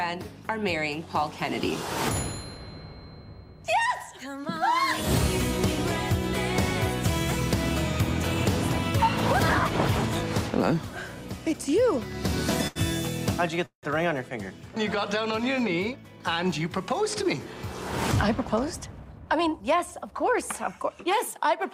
friend, are marrying Paul Kennedy. Yes! Come on. Hello. It's you. How'd you get the ring on your finger? You got down on your knee and you proposed to me. I proposed? I mean, yes, of course, of course. Yes, I